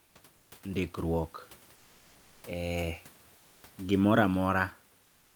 ndikruok e gimora amora